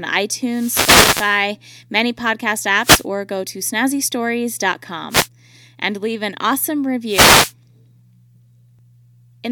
iTunes, Spotify, many podcast apps, or go to snazzystories.com and leave an awesome review. In